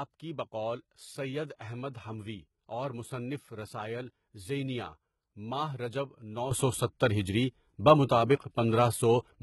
آپ کی بقول سید احمد حموی اور مصنف رسائل زینیہ؍ماہ رجب نو سو ستر ہجری بمطابق پندرہ سو